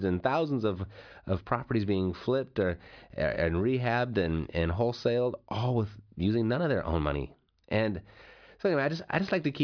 and thousands of, of properties being flipped or and rehabbed and, and wholesaled, all with using none of their own money. And so anyway, I just I just like to keep